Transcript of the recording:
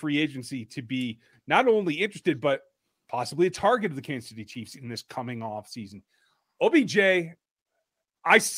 free agency to be not only interested, but possibly a target of the Kansas City Chiefs in this coming off season. OBJ, I said